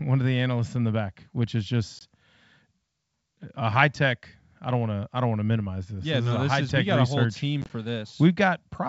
One of the analysts in the back, which is just a high tech. I don't want to. I don't want to minimize this. Yeah, this no, is we got research. a whole team for this. We've got